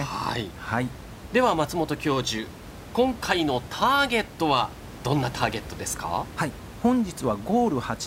はい、はい、では松本教授今回のターゲットはどんなターゲットですかはい本日はゴール8